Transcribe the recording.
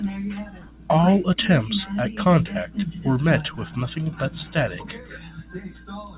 All attempts at contact were met with nothing but static.